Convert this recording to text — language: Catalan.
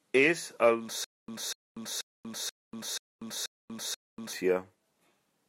És el superfície.